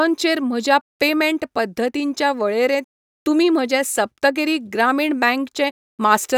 चेर म्हज्या पेमेंट पद्दतींच्या वळेरेंत तुमी म्हजें सप्तगिरी ग्रामीण बँक चें